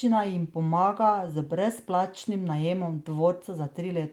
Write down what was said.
jim pomaga z brezplačnim najemom dvorca za tri